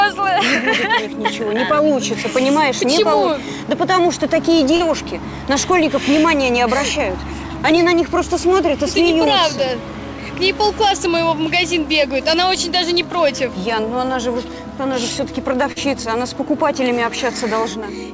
взрослая. Не будет у них ничего, не получится, понимаешь? Почему? Не полу... Да потому что такие девушки на школьников внимания не обращают. Они на них просто смотрят и это смеются. Это неправда ней полкласса моего в магазин бегают. Она очень даже не против. Ян, ну она же, она же все-таки продавщица. Она с покупателями общаться должна.